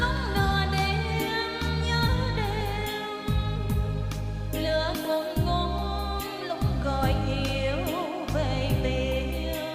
lúc nửa đêm nhớ đêm lửa ngùng ngùng lúc gọi yêu về tiêu